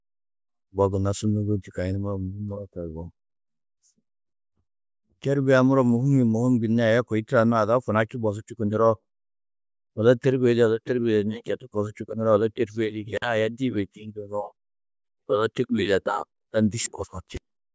mbo gunna su nûŋguri tûyukã, yunu muro mûhim muro koo yugó. Têrbie-ã muro mûhim, mûhim gunnoo, aya kôi taa ada kuna čû bosu čûku ŋgiroo, odo têrbie yidĩ yê odo têrbie yidanãà četu bosu ŋgiroo, odo têrbie yidĩ čena-ã aya ndû yibendîĩ ndîĩ njîĩ nuwo, odo têrbie yidannãá to ndû šuun nuũ čini.